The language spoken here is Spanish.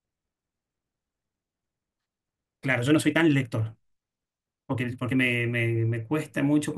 Claro, yo no soy tan lector, porque, porque me, me- me cuesta mucho